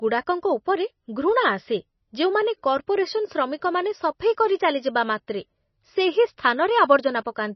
ଲୋକଗୁଡ଼ାକଙ୍କ ଉପରେ ଘୃଣା ଆସେ, ଯେଉଁମାନେ, କର୍ପୋରେସନ୍ ଶ୍ରମିକମାନେ ସଫେଇ କରି ଚାଲିଯିବା ମାତ୍ରେ ସେହି ସ୍ଥାନରେ ଆବର୍ଜନା ପକାନ୍ତି।